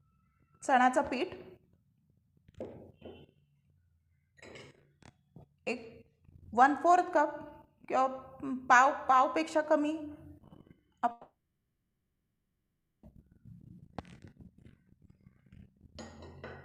चण्याचं पीठ एक वन फोर्थ कप किंवा पाव पावपेक्षा कमी